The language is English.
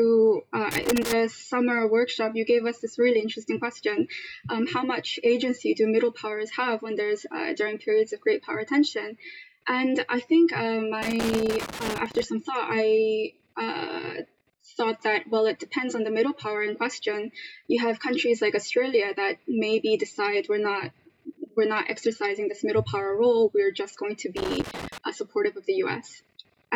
to uh, in the summer workshop. You gave us this really interesting question: um, How much agency do middle powers have when there's uh, during periods of great power tension? And I think uh, my uh, after some thought, I uh, thought that well, it depends on the middle power in question. You have countries like Australia that maybe decide we're not we're not exercising this middle power role. We're just going to be uh, supportive of the U.S.